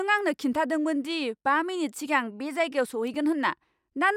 आंनो खिन्थादोंमोन दि बा मिनिट सिगां बे जायगायाव सौहैगोन होनना। दा